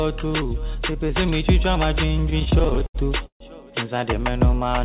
too People say me to try my dream short too Inside the man no man